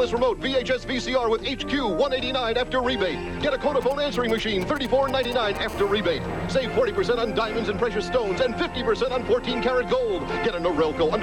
remote VHS VCR with HQ 189 after rebate. Get a Code-A-Phone answering machine 34.99 after rebate. Save 40% on diamonds and precious stones and 50% on 14 karat gold. Get an Norelco under